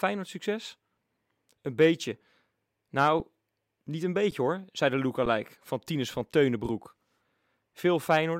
Feyenoord-succes? Een beetje. Nou, niet een beetje hoor, zei de Luca Lijk van Tinus van Teunenbroek. Veel Feyenoorders,